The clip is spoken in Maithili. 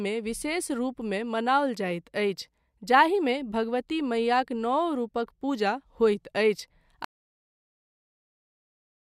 विशेष रूपमे मनाओल जाइत अछि जाहिमे भगवती मैयाक नौओ रूपक पूजा होइत अछि आ